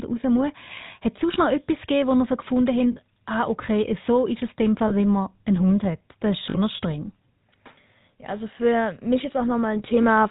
raus muss. Hat es sonst noch etwas gegeben, wo ihr so gefunden habt, ah, okay, so ist es in dem Fall, wenn man einen Hund hat. Das ist schon noch streng. Ja, also für mich ist auch nochmal ein Thema,